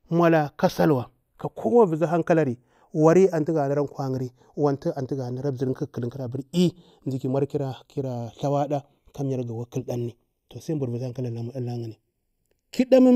maula ka sal wa ka kowa yusu hankalari, wari antu ga nala kwa ‘yari wari antu ga na mzir'ya ri eeh ziki maura thawa ɗa abur yakwa ƙal ɗari, kirɗa